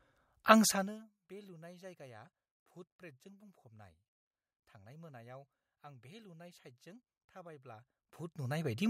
आं सानो बे लुनाय जायगाया भुट-प्रेतजों बुंफबनाय। थांनाय मोनायाव आं बे लुनाय साइटजों थाबायब्ला भुट नुबाय बायदि